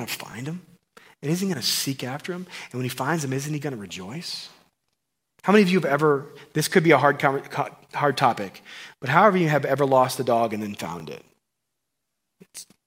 to find him? And isn't he going to seek after him? And when he finds him, isn't he going to rejoice? How many of you have ever, this could be a hard, hard topic, but however you have ever lost a dog and then found it? It's,